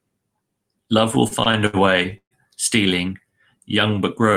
"Love Will Find a Way", "Stealing", "Young But